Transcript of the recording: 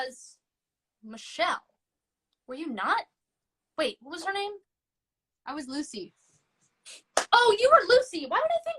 was Michelle. Were you not? Wait, what was her name? I was Lucy. Oh, you were Lucy. Why would I